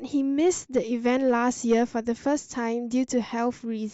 he missed the event last year for the first time due to health